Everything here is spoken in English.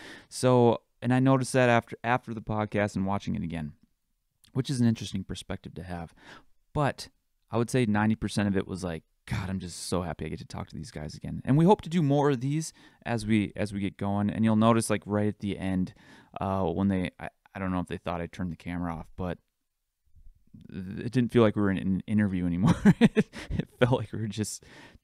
So, and I noticed that after after the podcast and watching it again, which is an interesting perspective to have. But I would say 90% of it was like, God, I'm just so happy I get to talk to these guys again. And we hope to do more of these as we as we get going. And you'll notice like right at the end, uh, when they I, I don't know if they thought I turned the camera off, but it didn't feel like we were in an interview anymore. it felt like we were just